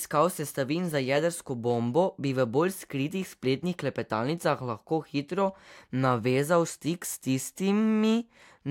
iskal sestavin za jedrsko bombo, bi v bolj skritih spletnih klepetalnicah lahko hitro navezal stik s tistimi